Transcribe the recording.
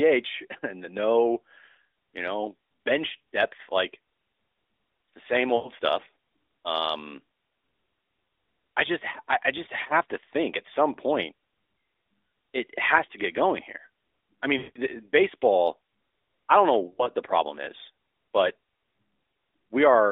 DH and no you know, bench depth, like it's the same old stuff. Um, I just, I, I just have to think at some point it has to get going here. I mean, the, baseball, I don't know what the problem is, but we are,